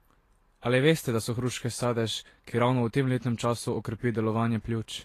Ali veste, da so hruške sadež, ki ravno v tem letnem času okrepi delovanje pljuč?